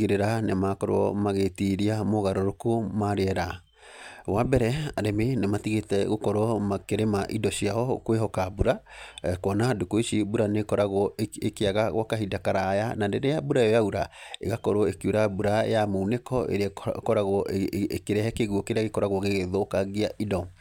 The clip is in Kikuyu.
gũtigĩrĩra nĩ makorwo magĩĩtiria mogarũrũku ma rĩera. Wa mbere, arĩmi nĩ matigĩte gũkorwo makĩrĩma indo ciao kwĩhoka mbura, kuona ndukũ ici mbura nĩ ĩkoragwo ĩkĩaga gwa kahinda karaya, na rĩrĩa mbura ĩyo yaura, ĩgakorwo ĩkiura mbura ya mũnĩko, ĩrĩa ĩkoragwo ĩkĩrehe kĩguũ kĩrĩa gĩkoragwo gĩgĩthũkangia indo.